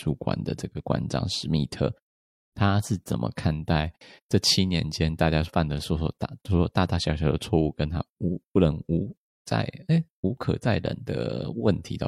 术馆的这个馆长史密特，他是怎么看待这七年间大家犯的所所大说大大小小的错误，跟他无不能无。在哎，无可再忍的问题到